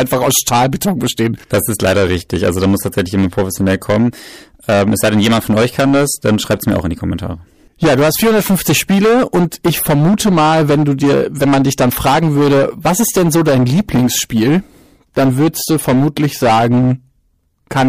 einfach aus Stahlbeton bestehen. Das ist leider richtig. Also da muss tatsächlich jemand professionell kommen. Ähm, es sei denn, jemand von euch kann das, dann schreibt es mir auch in die Kommentare. Ja, du hast 450 Spiele und ich vermute mal, wenn du dir, wenn man dich dann fragen würde, was ist denn so dein Lieblingsspiel, dann würdest du vermutlich sagen, kann